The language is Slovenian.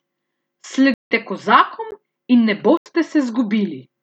Sledite kozakom in ne boste se zgubili!